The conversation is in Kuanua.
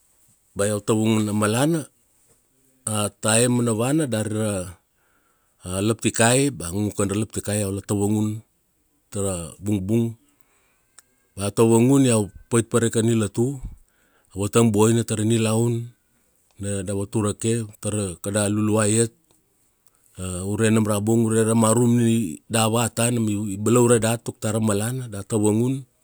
Bea iau tavangun amalana, a time vanavana dara alaptikai ba ngungu kan ra laptikai iau ala tavangun tara bungbung. Bea iau tavangun, iau pait paraika nilotu, iau vatang boina tara nilaun na davatur vake tara kada Luluai iat ure nam rabung, ure ramarum nina dava tana ma ibalaure dat tuktar amalana datavangun.